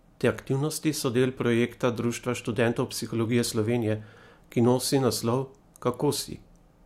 Te aktivnosti so del projekta Društva študentov psihologije Slovenije, ki nosi naslov Kako si?